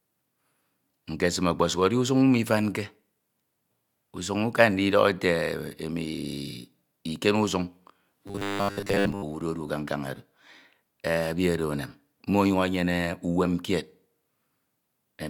nkesum, okposuk edi nsuñ mifanke. Usuñ udiọñọke ke mme owu do edu ke nkan oro. E bi oro enem mmo ọnyuñ mmo enyene uwem kied